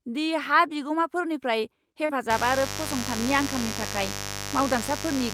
दि हा बिगुमाफोरनिफ्राय हेफाजाब आरो फसंथाननि आंखालनि थाखाय मावदांसाफोरनि गोब्राब